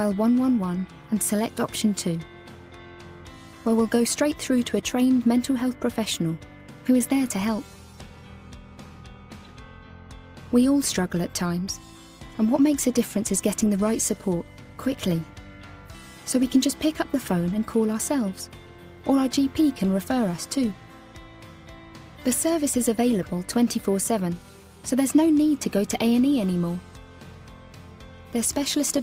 111 and select option 2 where we'll go straight through to a trained mental health professional who is there to help. We all struggle at times, and what makes a difference is getting the right support quickly. So we can just pick up the phone and call ourselves, or our GP can refer us too. The service is available 24/7, so there's no need to go to A&E anymore. There's specialist